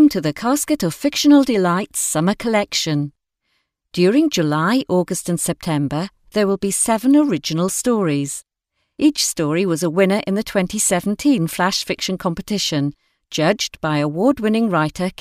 to the Casket of Fictional Delights Summer Collection. During July, August, and September, there will be seven original stories. Each story was a winner in the 2017 Flash Fiction Competition, judged by award winning writer